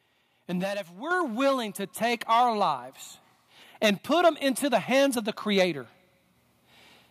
And that if we're willing to take our lives and put them into the hands of the Creator,